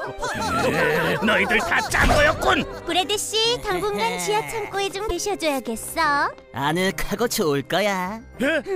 예, 너희들 다 짠거였군. 브레드 씨, 당분간 지하 창고에 좀 계셔줘야겠어. 아늑하고 좋을 거야. 예? 예?